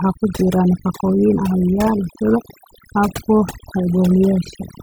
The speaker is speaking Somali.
waxaa ku jira nafaqooyin caawiya dhimista caabuqa halbowlayaasha.